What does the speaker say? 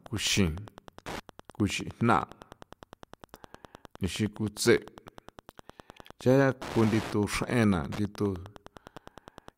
kuxin kuxijna ixin kutse ncha kunithuxrena nditu